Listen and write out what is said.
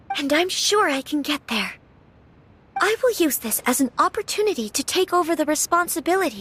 And I'm sure I can get there. I will use this as an opportunity to take over the responsibilities